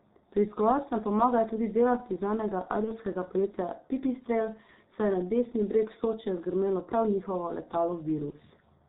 Preiskovalcem pomagajo tudi delavci znanega ajdovskega podjetja Pipistrel, saj je na desni breg Soče zgrmelo prav njihovo letalo virus.